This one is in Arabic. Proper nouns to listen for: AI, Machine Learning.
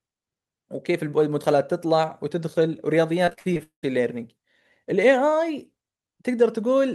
وكيف الب- المدخلات تطلع وتدخل ورياضيات كثير في المشين ليرنينج الاي اي تقدر تقول